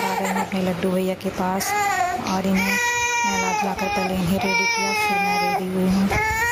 आ गई हूँ अपने लड्डू भैया के पास और इन्हें लाद ला कर पहले इन्हें रेडी किया फिर मैं रेडी हुई हूँ